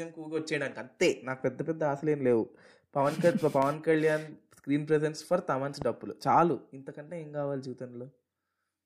కూగి వచ్చేయడానికి అంతే నాకు పెద్ద పెద్ద ఆశలు ఏం లేవు Pawan Kalyan Pawan Kalyan screen presence for Thaman's డప్పులు చాలు ఇంతకంటే ఏం కావాలి జీవితంలో